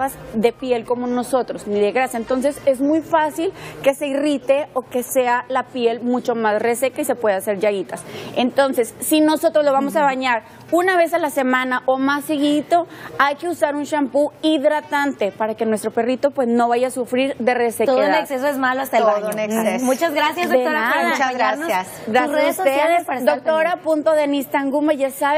de piel como nosotros, ni de grasa. Entonces es muy fácil que se irrite o que sea la piel mucho más reseca y se pueda hacer llaguitas. Entonces, si nosotros lo vamos a bañar una vez a la semana o más seguido, hay que usar un shampoo hidratante para que nuestro perrito pues no vaya a sufrir de resequedad. Todo en exceso es malo hasta el baño. Muchas gracias, doctora, Muchas gracias. Gracias doctora. Punto ya sabe,